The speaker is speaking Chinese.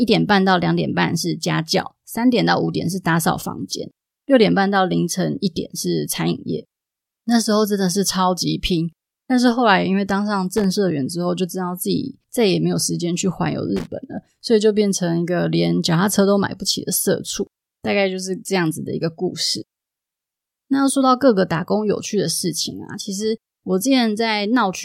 点半到两点半是家教，三点到五点是打扫房间，六点半到凌晨一点是餐饮业。那时候真的是超级拼，但是后来因为当上正社员之后，就知道自己再也没有时间去环游日本了，所以就变成一个连脚踏车都买不起的社畜。大概就是这样子的一个故事。那说到各个打工有趣的事情啊，其实我之前在闹区